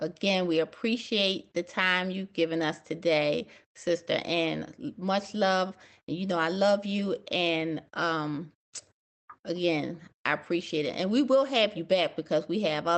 again, we appreciate the time you've given us today, sister, and much love. You know, I love you, and um, Again, I appreciate it. And we will have you back because we have other